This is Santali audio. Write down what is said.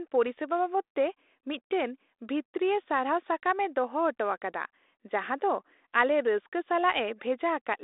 ᱯᱚᱨᱤᱥᱮᱵᱟ ᱵᱟᱵᱚᱫᱛᱮ ᱢᱤᱫᱴᱟᱝ ᱵᱷᱤᱛᱨᱤᱭᱟ ᱥᱟᱨᱦᱟᱣ ᱥᱟᱠᱟᱢ ᱮ ᱫᱚᱦᱚ ᱦᱚᱴᱚ ᱟᱠᱟᱫᱟ ᱡᱟᱦᱟᱸ ᱫᱚ ᱟᱞᱮ ᱨᱟᱹᱥᱠᱟᱹ ᱥᱟᱞᱟᱜ ᱮ ᱵᱷᱮᱡᱟ ᱟᱠᱟᱫ